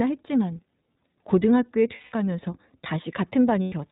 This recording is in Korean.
했지만 고등학교에 들어가면서 다시 같은 반이 되었다.